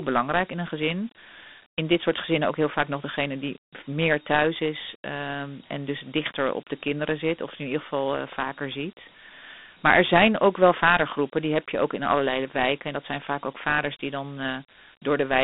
belangrijk in een gezin. In dit soort gezinnen ook heel vaak nog degene die meer thuis is ehm, en dus dichter op de kinderen zit, of in ieder geval eh, vaker ziet. Maar er zijn ook wel vadergroepen, die heb je ook in allerlei wijken. En dat zijn vaak ook vaders die dan eh, door de